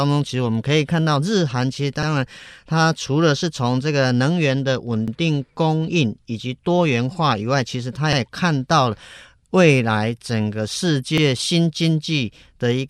中，其实我们可以看到，日韩其实当然，它除了是从这个能源的稳定供应以及多元化以外，其实它也看到了未来整个世界新经济的一